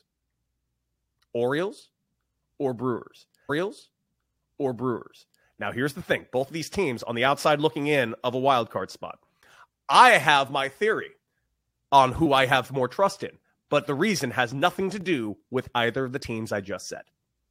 Orioles or Brewers? Now, here's the thing both of these teams on the outside looking in of a wild card spot. I have my theory on who I have more trust in but the reason has nothing to do with either of the teams I just said.